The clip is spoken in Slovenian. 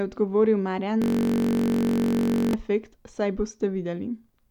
je odgovoril Marjan, efekt, saj boste videli.